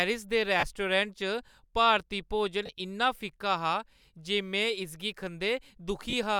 Paris दे restaurant च भारती भोजन इन्ना फिक्का हा जे में इसगी खंदे दुखी हा।